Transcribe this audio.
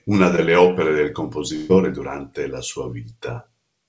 una delle opere del compositore durante la sua vita.